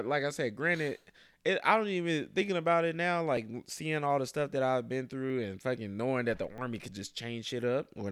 like I said, granted, it, I don't even thinking about it now. Like seeing all the stuff that I've been through and fucking knowing that the army could just change shit up